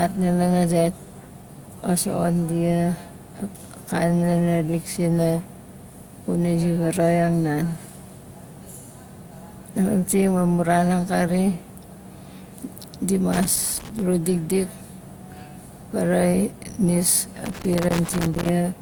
natna nanga zait ka soxot dia akanalik sina xuna zi vaaraxaiang nan masing ma mun ran akari dimas ru dikdik faraxain nis a piran sindia